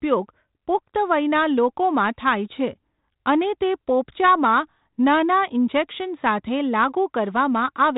ઉપયોગ પુખ્ત વયના લોકોમાં થાય છે અને તે પોપચામાં નાના ઇન્જેક્શન સાથે લાગુ કરવામાં આવે